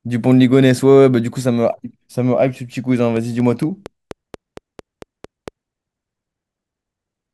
Du pont de Ligonnès, ouais, ouais, bah du coup, ça me, ça me hype ce petit cousin. Vas-y, dis-moi tout.